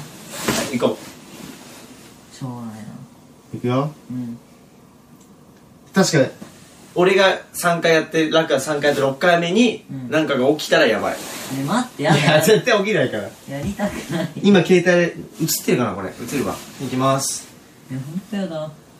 い行こうしょうがないな行くようん確かに俺が3回やって楽が3回やって6回目にうなんかが起きたらやばい、ね待ってやいや絶対起きないからやりたくない今携帯で映ってるかなこれ映るわ行きますいや本当やだ